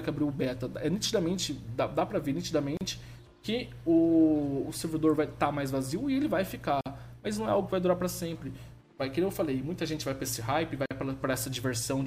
que abriu o beta, é nitidamente, dá, dá pra ver nitidamente que o, o servidor vai estar tá mais vazio e ele vai ficar. Mas não é algo que vai durar para sempre. Vai, que eu falei, muita gente vai para esse hype, vai para essa diversão